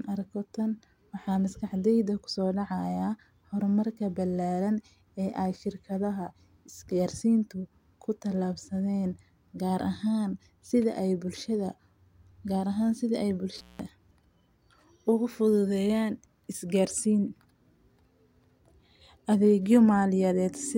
arkoo tan waxaa miskixdeeda ku soo dhacaya horumarka balaaran ee ay shirkadaha isgaarsiintu ku tallaabsadeen gaar ahaan sida ay bulshada, gaar ahaan sida ay bulshada ugu fududeyaan, isgaarsiin adeegyo maaliyeed